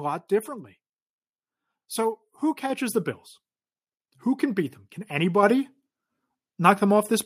lot differently. So who catches the Bills? Who can beat them? Can anybody knock them off this